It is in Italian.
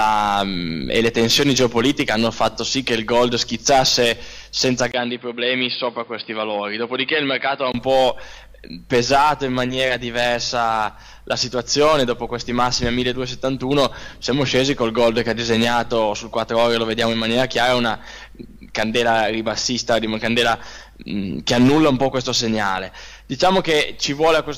la, e, le tensioni geopolitiche hanno fatto sì che il gold schizzasse senza grandi problemi sopra questi valori. Dopodiché il mercato ha un po' pesato in maniera diversa la situazione dopo questi massimi a 1271 siamo scesi col gold che ha disegnato sul 4 ore lo vediamo in maniera chiara una candela ribassista una candela mh, mm, che annulla un po' questo segnale diciamo che ci vuole a questo